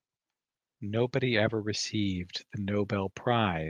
Nobody ever received the Nobel prize